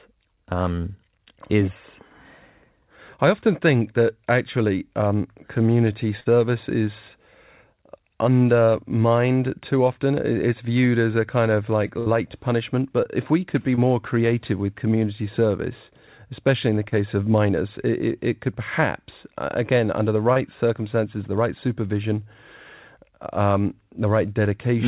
Um, is I often think that actually um, community service is undermined too often. It's viewed as a kind of like light punishment. But if we could be more creative with community service, especially in the case of minors, it, it could perhaps, again, under the right circumstances, the right supervision, um, the right